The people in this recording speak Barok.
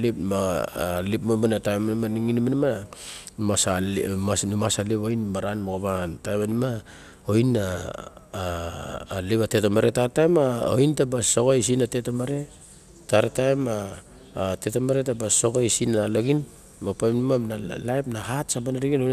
alelep maxa taim ma nixin manima. Nu mas alelep nu mas lep ain ma maran moxawa tai ma nina a oin a a lep a tet tomare. Tara taim a ain ta ba soxo a isin a nalaxin. Mapanima a laip na hat saba na rixin ka lion